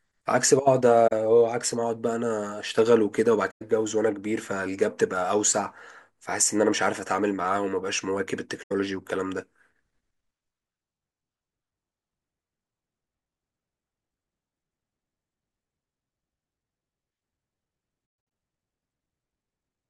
عكس بقعد هو عكس ما اقعد بقى انا اشتغل وكده وبعد اتجوز وانا كبير فالجاب تبقى اوسع فحاسس ان انا مش عارف اتعامل معاه ومبقاش مواكب التكنولوجي والكلام ده